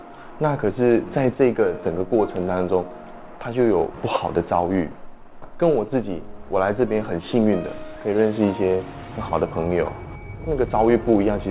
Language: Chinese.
那可是在这个整个过程当中，他就有不好的遭遇，跟我自己我来这边很幸运的可以认识一些很好的朋友，那个遭遇不一样，其